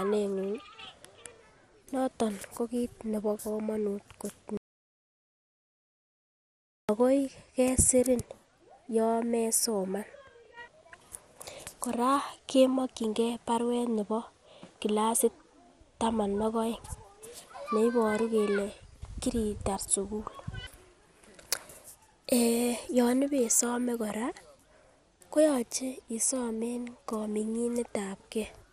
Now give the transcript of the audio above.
ng'ung ih noton ko kit nebo komonut kot missing, makoi kesirin yon mesoman kora kemokyingee baruet nebo clasit taman ak oeng neiboru kele kiritar sukul, yon ibesome kora koyoche isom en kominginet ab gee